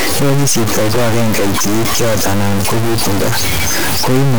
yekakisibtoi koagengei tigikyot anan ko gutundo,